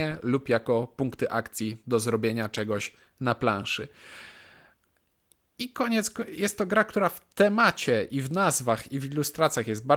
lub jako punkty akcji do zrobienia czegoś na planszy. I koniec, jest to gra, która w temacie i w nazwach i w ilustracjach jest